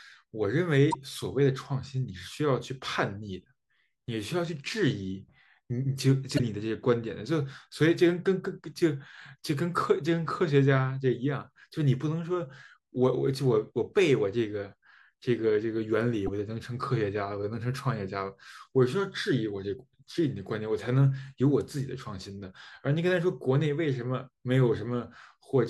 我认为所谓的创新，你是需要去叛逆的，你需要去质疑你你就就你的这些观点的，就所以这跟跟跟就就跟科这跟科学家这一样，就你不能说我我就我我背我这个这个这个原理，我就能成科学家了，我就能成创业家了，我需要质疑我这质疑你的观点，我才能有我自己的创新的。而您刚才说国内为什么没有什么获